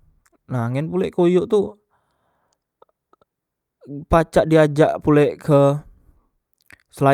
nah ngen pulek koyok tu pacak di ajak pule ke selaen